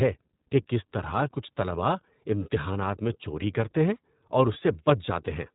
ہے کہ کس طرح کچھ طلباء امتحانات میں چوری کرتے ہیں اور اس سے بچ جاتے ہیں۔